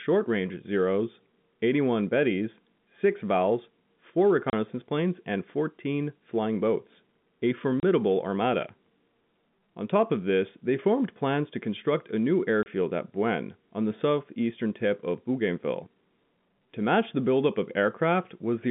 short range Zeros, 81 Bettys, 6 Vals, 4 reconnaissance planes, and 14 flying boats. A formidable armada. On top of this, they formed plans to construct a new airfield at Buin, on the southeastern tip of Bougainville. To match the buildup of aircraft was the